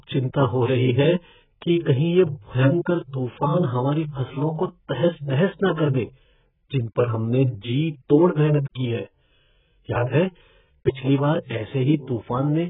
चिंता हो रही है कि कहीं ये भयंकर तूफान हमारी फसलों को तहस नहस न कर दें जिनपर पर हमने जी तोड़ मेहनत की है। याद है, पिछली बार ऐसे ही तूफान ने